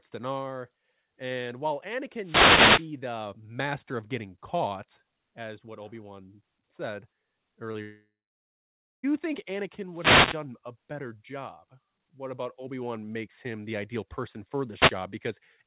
D'Nar, And while Anakin may be the master of getting caught, as what Obi Wan said earlier you think Anakin would have done a better job? What about Obi Wan makes him the ideal person for this job? Because